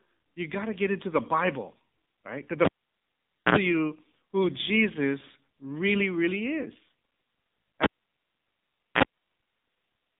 you gotta get into the Bible, right? Because the you who Jesus really, really is. And